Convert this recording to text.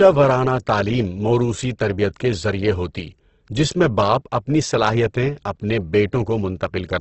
ورانہ تعلیم موروثی تربیت کے ذریعے ہوتی جس میں باپ اپنی صلاحیتیں اپنے بیٹوں کو منتقل